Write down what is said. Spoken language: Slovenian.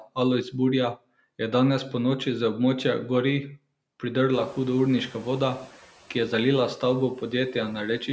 Alojz Burja, je danes ponoči z območja Gorij pridrla hudourniška voda, ki je zalila stavbo podjetja na